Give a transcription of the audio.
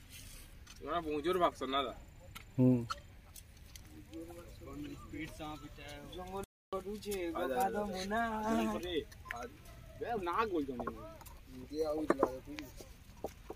ना पहुंचो भाग सुनना था हम्म पीठ सांप पिटायो जंगले करू छे गपादो मुना रे બે નાક બોલતો ને જે આવું જ લાગે પીડી